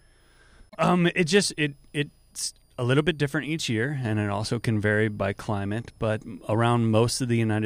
Um, it just it it a little bit different each year, and it also can vary by climate. But around most of the United